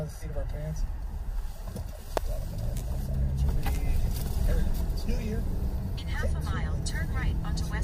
the seat of our pants? It's New Year. In half a mile, turn right onto West